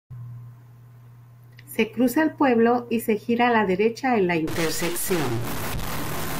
Se cruza el pueblo y se gira a la derecha en la intersección.